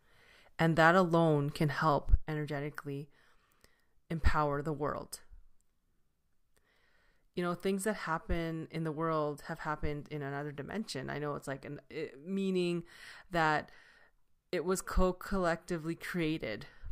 And that alone can help energetically empower the world. You know, things that happen in the world have happened in another dimension. I know it's like an it, meaning that it was co collectively created